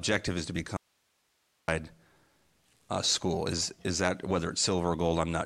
objective is to become certified uh, school. Is is that whether it's silver or gold? I'm not